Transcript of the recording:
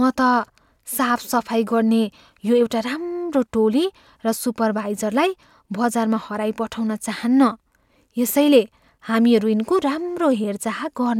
त साफ सफाई गर्ने यो एउटा राम्रो टोली र सुपरभाइजरलाई बजारमा हराइपठाउन चाहन्न। यसैले, हामीहरू यिनको राम्रो हेरचाह